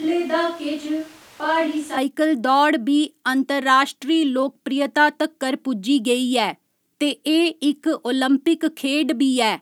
दहाके च, प्हाड़ी साइकल दौड़ बी अंतर्राश्ट्री लोकप्रियता तक्कर पुज्जी गेई ऐ ते एह् इक ओलंपिक खेड्ड बी ऐ।